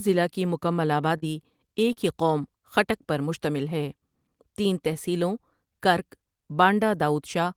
ضلع کی مکمل آبادی ایک ہی قوم خٹک پر مشتمل ہے تين تحصيلوں ، کرک، بانڈہ داؤد شاہ